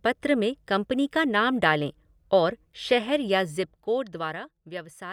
प्रपत्र में कंपनी का नाम डालें और शहर या ज़िप कोड द्वारा व्यवसाय